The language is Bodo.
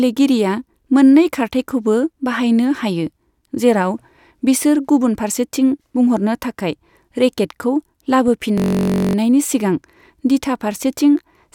गेलेगिरिया मोननै खारथायखौबो बाहायनो हायो, जेराव बिसोर गुबुन फारसेथिं बुहरनो थाखाय रेकेटखौ लाबोफिन्नायनि सिगां दिथा फारसेथिं